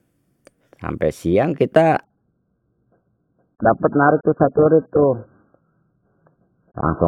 sampai siang kita dapet narik tu satu rit tu, langsung